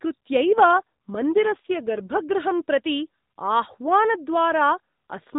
अस्वीकृत्यैव मन्दिरस्य गर्भगृहं प्रति आह्वानद्वारा